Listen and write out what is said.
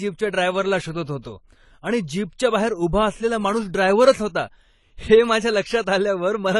जीपच्या ड्रायव्हरला शोधत होतो आणि जीपच्या बाहेर उभा असलेला माणूस ड्रायव्हरच होता हे माझ्या लक्षात आल्यावर मला